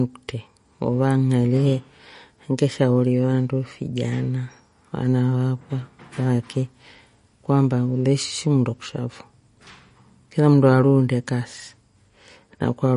kutri uvaang'ali keshauri vandu fijana. vanawakwa vaki (voices) kwamba uleshi shi nndo kisha fo kila mndu aruunde kasi na